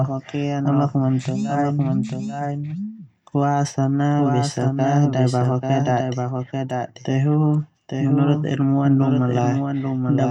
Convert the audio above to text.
daebafok ia no amak mantualain kuasa na besak a daebafok ia dadi tehu menururh ilmuan luma